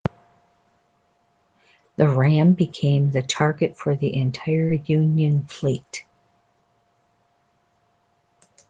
The ram became the target for the entire Union fleet.